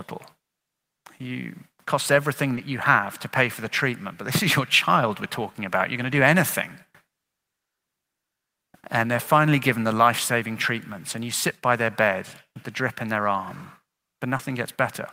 You costs everything that you have to pay for the treatment, but this is your child we're talking about. You're going to do anything. And they're finally given the life saving treatments, and you sit by their bed with the drip in their arm, but nothing gets better.